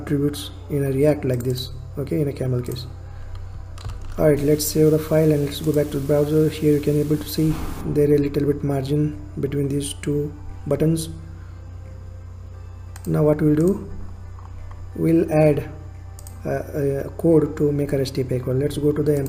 attributes in a react like this okay in a camel case all right let's save the file and let's go back to the browser here you can able to see there a little bit margin between these two buttons now what we'll do we'll add a, a code to make a REST API call let's go to the